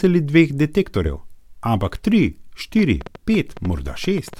si le dveh detektorjev, ampak tri, štiri, pet, morda šest.